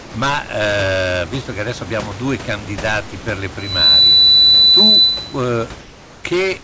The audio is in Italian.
Ma uh, visto che adesso abbiamo due candidati per le primarie, tu uh, che